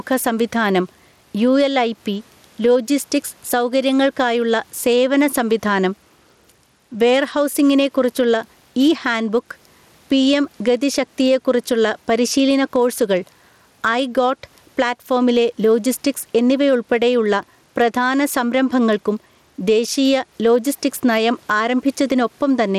സംവിധാനം ULIP, logistics സൗകര്യങ്ങൾക്കായുള്ള സേവനസംവിധാനം, വെയർഹൗസിങ്ങിനെക്കുറിച്ചുള്ള ഇ ഹാൻഡ്ബുക്ക്, പിഎം ഗതിശക്തിയെക്കുറിച്ചുള്ള പരിശീലന കോഴ്സുകൾ, ഐ ഗോട്ട് പ്ലാറ്റ്ഫോമിലെ ലോജിസ്റ്റിക്സ് എന്നിവയുൾപ്പെടെയുള്ള പ്രധാന സംരംഭങ്ങൾക്കും ദേശീയ ലോജിസ്റ്റിക്സ് നയം ആരംഭിച്ചതിനൊപ്പംതന്നെ